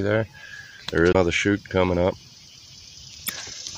there, there is another shoot coming up.